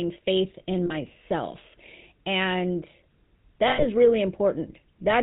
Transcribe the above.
faith in myself. And that is really important. That